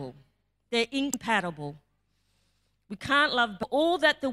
They're incompatible. We can't love all that the